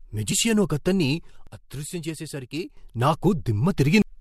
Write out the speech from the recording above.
Magician ఒకతన్ని అదృశ్యం చేసేసరికి నాకు దిమ్మ తిరిగింది!